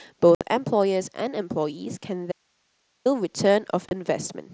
both employers and employees can real return of investment